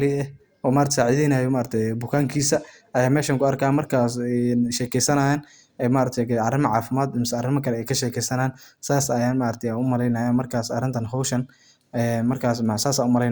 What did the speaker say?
eh oo sacidheynay bukankiisa ayan meshaan kuarka oo markas shekeysanayan arima cafimat iyo arima kale kashekeysanayan saaas an umaleynaya